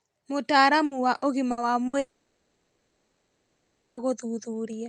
Mũtaalamu wa ũgima wa mwĩrĩ agathuthurie